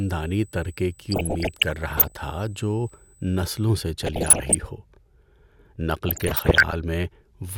خاندانی ترکے کی امید کر رہا تھا جو نسلوں سے چلی آ رہی ہو۔ نقل کے خیال میں